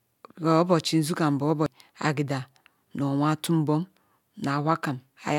agida nu owa otu-nbum na hour kam